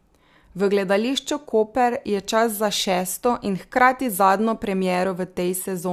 V Gledališču Koper je čas za šesto in hkrati zadnjo premiero v tej sezoni.